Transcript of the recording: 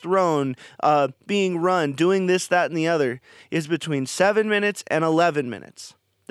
thrown, uh, being run, doing this, that, and the other, is between seven minutes and 11 minutes.